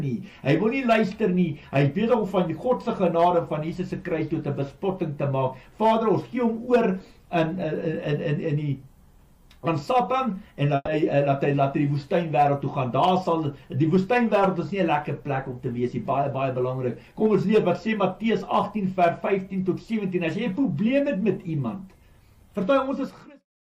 nie. Hy wil nie luister nie. Hy weet om van die God se genade van Jesus se kruis tot 'n bespotting te maak. Vader, ons gee hom oor in in in in die van Satan en eh, dat hy dat hy laat die woestynwêreld toe gaan. Daar sal die woestynwêreld is nie 'n lekker plek om te wees nie. Baie baie belangrik. Kom ons lees wat sê Matteus 18 vers 15 tot 17. As jy 'n probleem het met iemand Vertel ons as Christen as